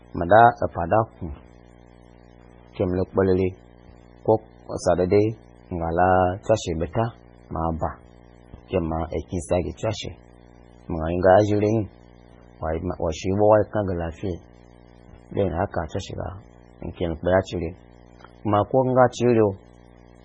mi da epa da gnayi ke mi lo kperere ko sa dodoyi mi ga la tswashe beta mi ba ke ma eknisa gi tswashe mi gna yi ga yazhi rehni wo yi gna ge lafiya yi than haka ke mi kpe ya chni re kuma ko mi ga chni ere